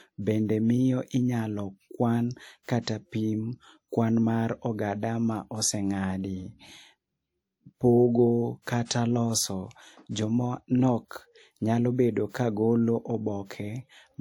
,bende miyo inyalo kwan kata pim kwan mar ogada ma osengadi. Pogo kata loso. Joma nok nyalo bedo ka golo oboke